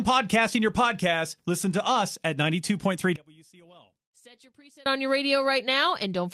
podcasting your podcast, listen to us at 92.3 WCOL. Set your preset on your radio right now, and don't